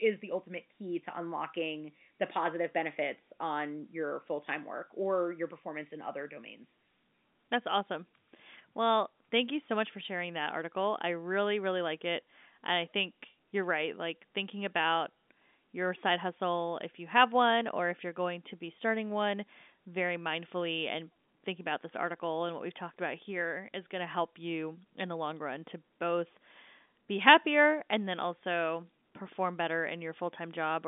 is the ultimate key to unlocking the positive benefits on your full time work or your performance in other domains. That's awesome. Well, thank you so much for sharing that article. I really, really like it. And I think you're right. Like thinking about your side hustle if you have one or if you're going to be starting one very mindfully and thinking about this article and what we've talked about here is going to help you in the long run to both be happier and then also perform better in your full-time job